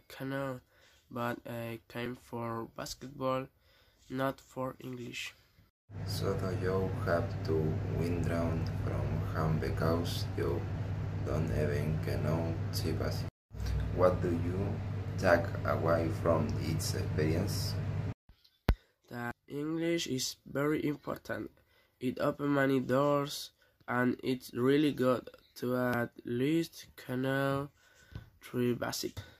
cannot but I came for basketball, not for English. So do you have to win round from home because you don't even know Chivas. What do you take away from its experience? That English is very important. It opened many doors and it's really good to at least know three basics.